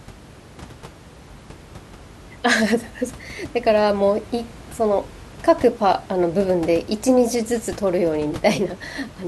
あだからもうい、その、各パ、あの部分で1日ずつ取るようにみたいな、あ